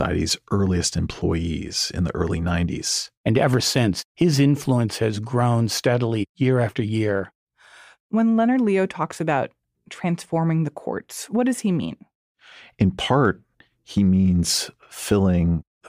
Society's earliest employees in the early 90s. And ever since, his influence has grown steadily year after year. When Leonard Leo talks about transforming the courts, what does he mean? In part, he means filling